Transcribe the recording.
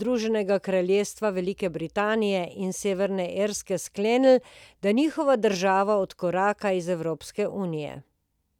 Združenega kraljestva Velike Britanije in Severne Irske sklenili, da njihova država odkoraka iz Evropske unije.